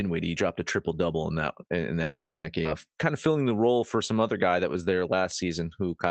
Dinwiddie. He dropped a triple double in that in that game, uh, kind of filling the role for some other guy that was there last season, who Kyle